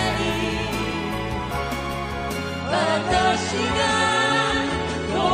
心肝。